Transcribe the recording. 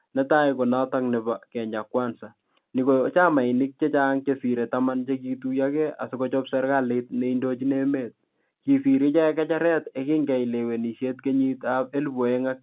netai konoto nebo Kenya kwanza ni kochamainik chechang' sirei taman chekiituiyogei asikochop serikalit neindochini emet kisir iche kecheret yekingeyai lewenishet eng' kenyitab elibu oeng' ak